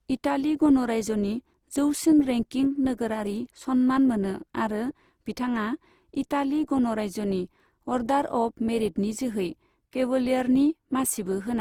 Italy गणराज्यनि जौसिन ranking नोगोरारि सन्मान मोनो आरो बिथाङा इटालि गणराज्यनि अर्डार अफ मेरिटनि जोहै कैवलियारनि मासिबो